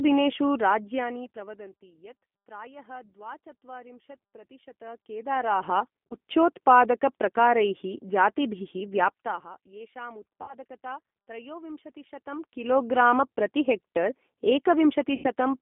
दिनेषु राज्यानि प्रवदन्ति यत् प्रायः द्वाचत्वारिंशत् प्रतिशत केदाराः उच्चोत्पादकप्रकारकैः जातिभिः व्याप्ताः येषामुत्पादकता त्रयोविंशतिशतं किलोग्राम्प्रतिहेक्टर् एकविंशतिशतं